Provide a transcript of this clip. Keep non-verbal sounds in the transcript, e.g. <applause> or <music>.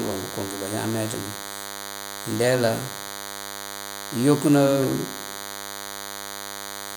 ngënko ngíimbañaan meenţëngí. Mëëndeela, iyookëna <hesitation>